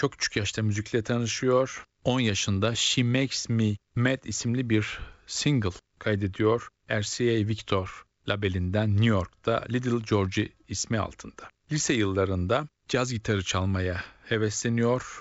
çok küçük yaşta müzikle tanışıyor. 10 yaşında She Makes Me Mad isimli bir single kaydediyor. RCA Victor labelinden New York'ta Little Georgie ismi altında. Lise yıllarında caz gitarı çalmaya hevesleniyor